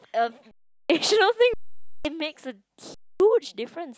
um foundation things it makes a huge difference